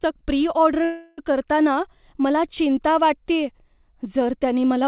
pre order करताना मला चिंता वाटतेय, जर त्यांनी मला